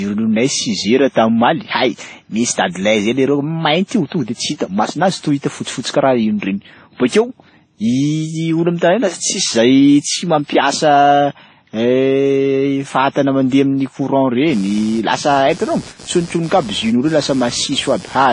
jironay six heures tam'maly, hay! Nisy dadilahy zay leroa mainty io tonga de tsy hita masonazy to ita fotsifotsy karaha ino reny. Bakeo i olo am'tanàna io tsisy zay tsy mampiasa fatana mandeha amin'ny courant reny lasa hitanao tsonotsomoka aby jus n'olo io lasa masiso aby hah